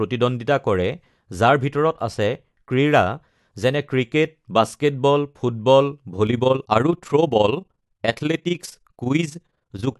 প্ৰতিদ্বন্দ্বিতা কৰে, যাৰ ভিতৰত আছে ক্ৰীড়া (যেনে ক্ৰিকেট, বাস্কেটবল, ফুটবল, ভলীবল, আৰু থ্ৰ'বল), এথলেটিকছ, কুইজ,